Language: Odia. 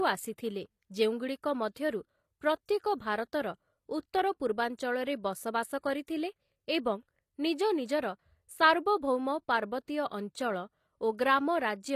ଆସିଥିଲେ, ଯେଉଁଗୁଡ଼ିକ ମଧ୍ୟରୁ ପ୍ରତ୍ୟେକ ଭାରତର ଉତ୍ତର-ପୂର୍ବାଞ୍ଚଳରେ ବସବାସ କରିଥିଲେ ଏବଂ ନିଜ ନିଜର ସାର୍ବଭୌମ ପାର୍ବତୀୟ ଅଞ୍ଚଳ ଓ ଗ୍ରାମ ରାଜ୍ୟ